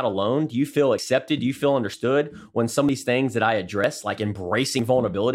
alone? Do you feel accepted? Do you feel understood when some of these things that I address, like embracing vulnerability?